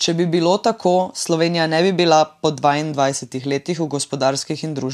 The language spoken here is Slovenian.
Če bi bilo tako, Slovenija ne bi bila po dvaindvajsetih letih v gospodarskih in